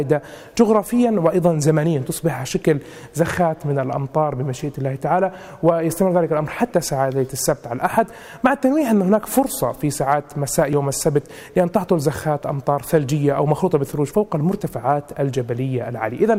جغرافيا وأيضا زمنيا تصبح على شكل زخات من الأمطار بمشيئة الله تعالى ويستمر ذلك الأمر حتى ساعة ليلة السبت على الأحد مع التنويه أن هناك فرصة في ساعات مساء يوم السبت لأن تهطل زخات أمطار ثلجية أو مخلوطة بالثلوج فوق المرتفعات الجبلية العالية إذا